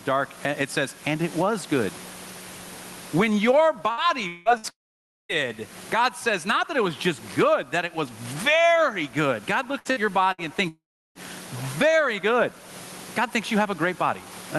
dark, it says, and it was good. When your body was created, God says not that it was just good, that it was very good. God looks at your body and thinks very good. God thinks you have a great body.